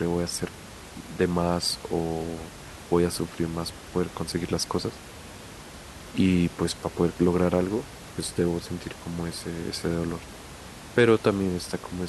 voy a hacer de más o voy a sufrir más para poder conseguir las cosas. Y pues para poder lograr algo, pues debo sentir como ese, ese dolor. Pero también está como